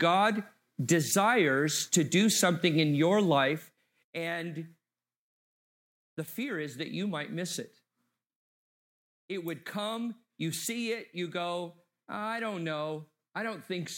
God desires to do something in your life and the fear is that you might miss it. It would come, you see it, you go, I don't know, I don't think